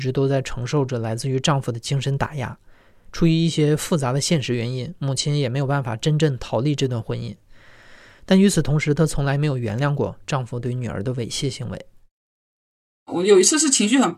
直都在承受着来自于丈夫的精神打压。出于一些复杂的现实原因，母亲也没有办法真正逃离这段婚姻。但与此同时，她从来没有原谅过丈夫对女儿的猥亵行为。我有一次是情绪很